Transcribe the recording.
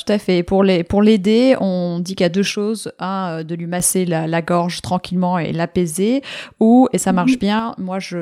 tout à fait. pour les pour l'aider, on dit qu'il y a deux choses un, euh, de lui masser la, gorge tranquillement et l'apaiser, ou et ça marche mhm. bien. Moi, je